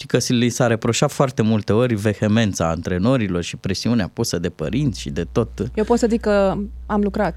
că li s-a reproșat foarte multe ori vehemența antrenorilor și presiunea pusă de părinți și de tot. Eu pot să zic că am lucrat